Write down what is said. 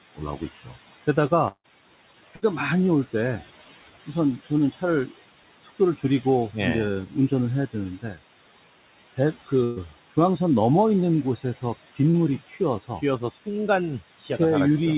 올라오고 있죠. 게다가 비가 많이 올 때 우선 저는 차를 속도를 줄이고 예. 이제 운전을 해야 되는데 대, 그 중앙선 넘어 있는 곳에서 빗물이 튀어서 튀어서 순간 시야가 제 사라지죠.